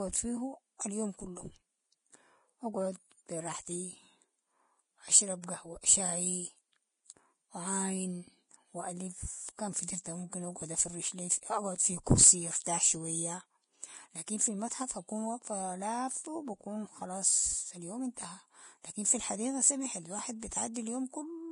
اقعد فيهو اليوم كلو، اقعد بي رحلتي اشرب قهوة شاي و اعاين و الف كان فترت ممكن اقعد افرش لي اقعد في كرسي ارتاح شوية، لكن في المتحف حكون واقفة لافة و بكون خلاص اليوم انتهى، لكن في الحديقة سمح الواحد بتعدي اليوم كلو